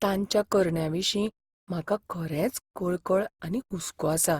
तांच्या करण्यांविशीं म्हाका खरेंच कळकळ आनी हुस्को आसा.